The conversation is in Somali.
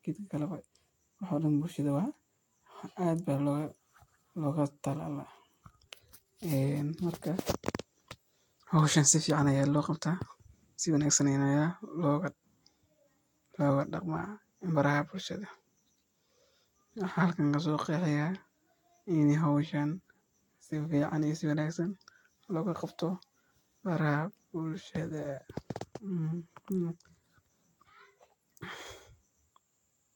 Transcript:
waxaa dadka qaarkood.